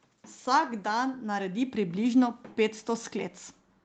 Vsak dan naredi približno petsto sklec.